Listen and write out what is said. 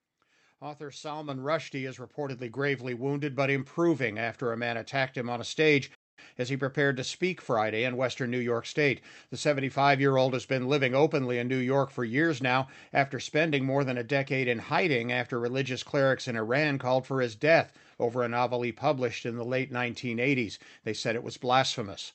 Author Salman Rushdie is reportedly gravely wounded but improving after a man attacked him on a stage as he prepared to speak Friday in western New York State. The 75 year old has been living openly in New York for years now after spending more than a decade in hiding after religious clerics in Iran called for his death over a novel he published in the late 1980s. They said it was blasphemous.